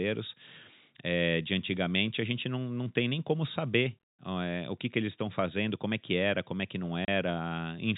é, de antigamente, a gente não, não tem nem como saber então, é, o que, que eles estão fazendo, como é que era, como é que não era,